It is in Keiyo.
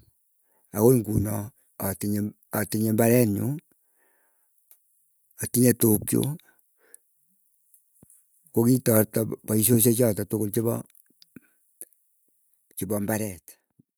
Agoi ingunoo atinye atinye mbaret nyu atinye tuk chuu kikitorto paisyosye chota tukul chepo chepo mbaret.